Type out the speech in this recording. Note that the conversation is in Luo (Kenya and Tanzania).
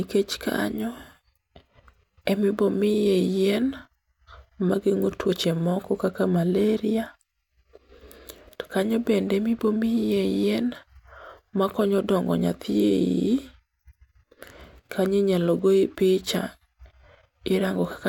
nikech kanyo e ma ibo miye yien mageng'o tuoche moko kaka malaria. To kanyo bende e ma ibo mii yien ma konyo dongo nyathi e iyi. Kanyo inyalo goyi picha, irango kaka